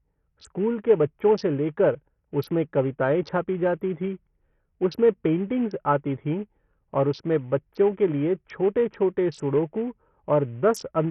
school के बच्चों से लेकर उसमें कविताएं छापी जाती थीं, उसमें पेंटिंग्स आती थीं उसमें बच्चों के लिए छोटे छोटे सुडोकू और दस अंतर